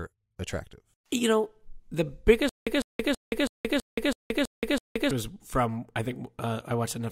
attractive. You know, the biggest was from I think uh, I watched enough